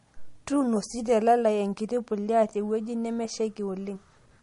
Tuuno sii telalae enkiti mpuliya tewueji nemeshaiki oleng